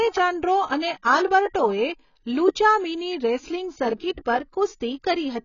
Alejandro અને આલ્બર્ટોએ Lucha mini wrestling circuit પર કુસ્તી કરી